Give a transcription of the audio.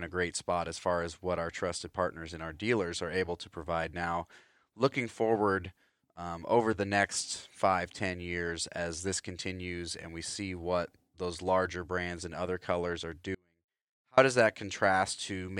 a great spot as far as what our trusted partners and our dealers are able to provide now. Looking forward um, over the next five, ten years, as this continues and we see what those larger brands and other colors are doing, does that contrast to